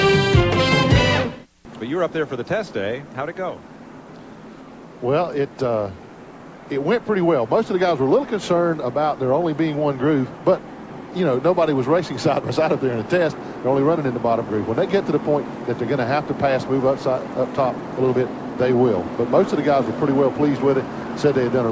But you were up there for the test day. Eh? How'd it go? Well, it... Uh it went pretty well. Most of the guys were a little concerned about there only being one groove, but you know, nobody was racing side by side up there in the test. They're only running in the bottom groove. When they get to the point that they're going to have to pass, move upside, up top a little bit, they will. But most of the guys were pretty well pleased with it, said they had done a